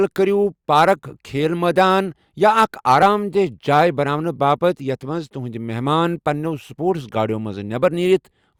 كٔرِو پارک، كھیل مٲدان یا اكھ آرام دیہہ جاے بناونہٕ باپت یتھ منز تُہندۍ محمان پننِیو سپورٹس گاڈیو منٛز نیبر نیٖرِتھ